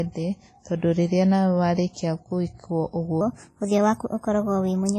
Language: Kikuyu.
awende, tondũ rĩrĩa nawe warĩkia gwĩkwo ũguo ũthiũ waku ũkoragwo wĩ